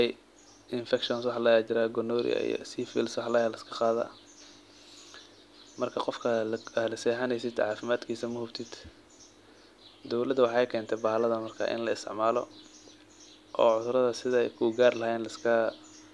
wax ladahay aa jiraah gonorrhea iyo syphilis wax ladahay aa liskaqadah, marka qofka lasexaneysid cafimadkisa mahubtid, dowlada waxay kente bahaladan markan in laisticmalo oo cudurada sida ay ugarlahayen liskaga